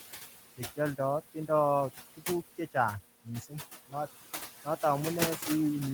chekialdo. Tindo tuguk che chang mising noto amune siniwendi